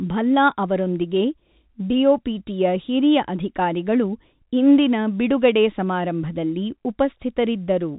ಭಲ್ಲಾ ಅವರೊಂದಿಗೆ ಡಿಓಪಿಟಿಯ ಹಿರಿಯ ಅಧಿಕಾರಿಗಳು ಇಂದಿನ ಬಿಡುಗಡೆ ಸಮಾರಂಭದಲ್ಲಿ ಉಪಸ್ಥಿತರಿದ್ದರು.